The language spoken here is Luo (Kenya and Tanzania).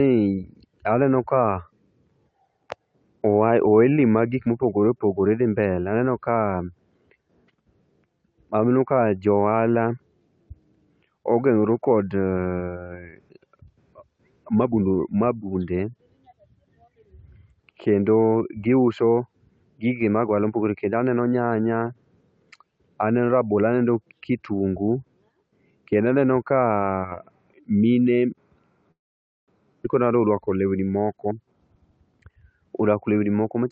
ni ,aneno ka ohelni mag gik mopogore opogore dhi mbele aneno ka jo ohala ogeng'ore kod mabunde kendo gi uso gige mag ohala mopogore kendo aneno nyanya aneno rabolo aneno kitungu kendo aneno ika mine gi ohand ni go oruako lewni moko, oruako lewni moko machalo